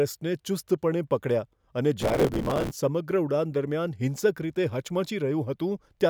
આર્મરેસ્ટને ચુસ્તપણે પકડ્યા અને જ્યારે વિમાન સમગ્ર ઉડાન દરમિયાન હિંસક રીતે હચમચી રહ્યું હતું